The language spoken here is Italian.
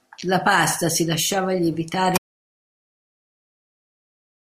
La pasta si lasciava lievitare passava